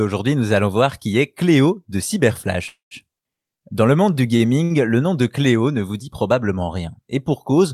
aujourd'hui nous allons voir qui est Cléo de Cyberflash. Dans le monde du gaming, le nom de Cléo ne vous dit probablement rien. Et pour cause,